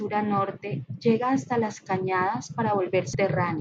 a norte, llega hasta Las Cañadas, para volverse subterráneo.